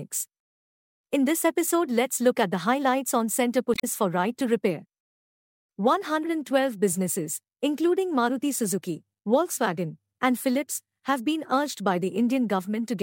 X. In this episode, let's look at the highlights on center pushes for right to repair. 112 businesses, including Maruti Suzuki, Volkswagen, and Philips, have been urged by the Indian government to